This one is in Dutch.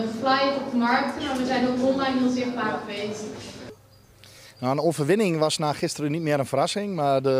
een flyer op de markt, maar we zijn ook online heel zichtbaar geweest. Nou, een overwinning was na gisteren niet meer een verrassing, maar de